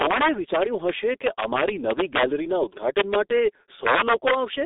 કોણે વિચાર્યું હશે કે અમારી નવી ગેલેરીના ઉદ્ઘાટન માટે સો લોકો આવશે?